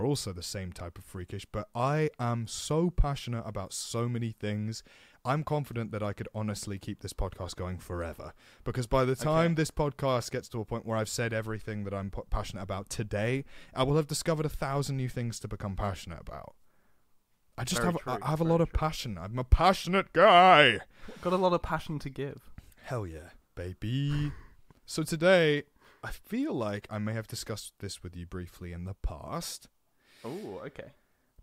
also the same type of freakish, but I am so passionate about so many things. I'm confident that I could honestly keep this podcast going forever because by the time okay. this podcast gets to a point where I've said everything that I'm passionate about today, I will have discovered a thousand new things to become passionate about. I just Very have true. I have Very a lot true. of passion. I'm a passionate guy. Got a lot of passion to give. Hell yeah, baby. so today I feel like I may have discussed this with you briefly in the past. Oh, okay.